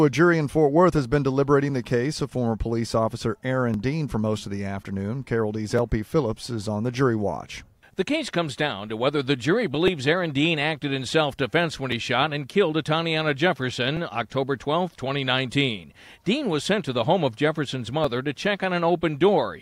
a jury in Fort Worth has been deliberating the case of former police officer Aaron Dean for most of the afternoon. KRLD's LP Phillips is on the jury watch. The case comes down to whether the jury believes Aaron Dean acted in self defense when he shot and killed Atatiana Jefferson October 12, 2019. Dean was sent to the home of Jefferson's mother to check on an open door.